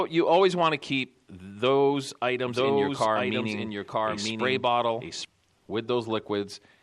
you always want to keep those items in your car, meaning a spray bottle with those liquids,